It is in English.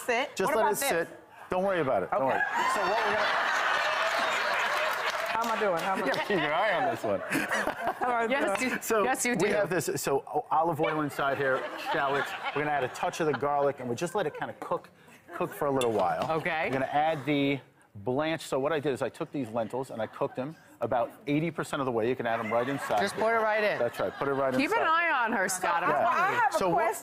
it sit. Just what let it this? sit. Don't worry about it. Okay. Don't worry. So what we're gonna. How am I doing? How am I doing? Keep your eye on this one. yes, you, so yes, you do. We have this. So olive oil inside here, shallots. We're gonna add a touch of the garlic, and we just let it kind of cook, cook for a little while. Okay. We're gonna add the blanch. So what I did is I took these lentils and I cooked them about 80% of the way. You can add them right inside. Just put it right in. That's right. Put it right in. Keep inside. an eye on her, Scott. Yeah. I have a so question.